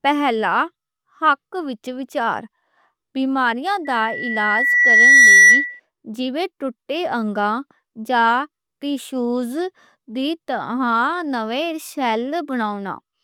پہلا، حق وِچ وِچار بیماریوں دا علاج کرن لئی، جیویں ٹُٹے اَنگاں جا ٹیشوز دے اُتے نویں سیل بناونا۔